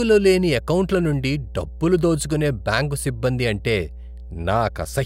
లేని ఎకౌంట్ల నుండి డబ్బులు దోచుకునే బ్యాంకు సిబ్బంది అంటే నాకసహ్యం.